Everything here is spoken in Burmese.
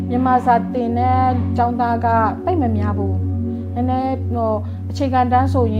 မြန်မာစာသင်တဲ့ကျောင်းသားကပိတ်မများဘူးနည်းနည်းဟိုအခြေခံတန်းဆိုရ